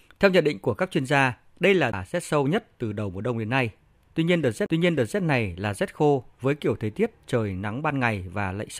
Theo nhận định của các chuyên gia, đây là và rét sâu nhất từ đầu mùa đông đến nay. Tuy nhiên đợt rét này là rét khô với kiểu thời tiết trời nắng ban ngày và lạnh